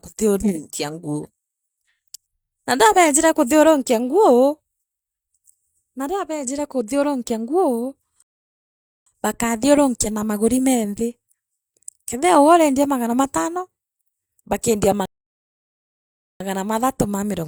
kuthiurukia nguu na riria beenjire kathiurunkia nguu bakaathiurunkia na maguri meenthi kethia ugwe uriendia ra magana matano baakendi na magana mathatu ma mirongo